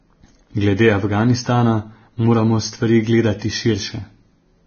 Glede Afganistana moramo stvari gledati širše.